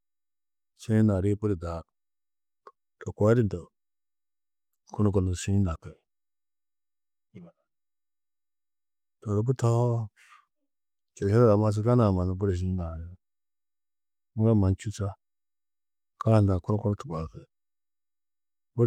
šiĩ naarîe budi daaru. To koo di ndo kunu kunu šiĩ nakiri. To di bu tohoo kešede ma Sudanã mannu budi šiĩ naari. Mura mannu čûsa ka hundã kunu kunu tubazi budi